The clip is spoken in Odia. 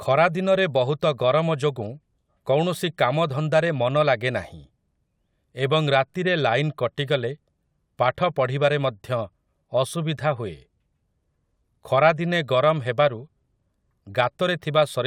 ଖରାଦିନରେ ବହୁତ ଗରମ ଯୋଗୁଁ କୌଣସି କାମଧନ୍ଦାରେ ମନ ଲାଗେ ନାହିଁ, ଏବଂ ରାତିରେ ଲାଇନ୍‌ କଟିଗଲେ ପାଠ ପଢ଼ିବାରେ ମଧ୍ୟ ଅସୁବିଧା ହୁଏ । ଖରା ଦିନେ ଗରମ ହେବାରୁ ଗାତରେ ଥିବା